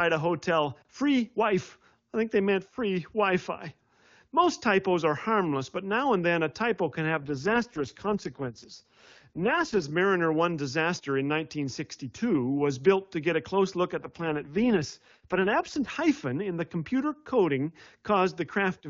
a hotel, free wife. I think they meant free Wi Fi. Most typos are harmless, but now and then a typo can have disastrous consequences. NASA's Mariner 1 disaster in 1962 was built to get a close look at the planet Venus, but an absent hyphen in the computer coding caused the craft to